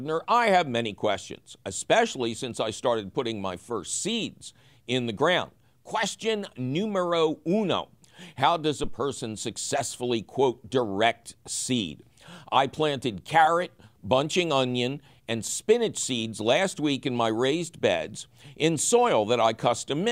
I have many questions, especially since I started putting my first seeds in the ground. Question numero uno How does a person successfully, quote, direct seed? I planted carrot, bunching onion, and spinach seeds last week in my raised beds in soil that I custom